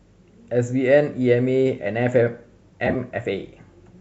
S B N E M A and F M M F A